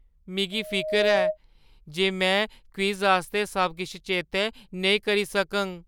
मिगी फिकर ऐ जे में क्विज़ आस्तै सब किश चेतै नेईं करी सकङ।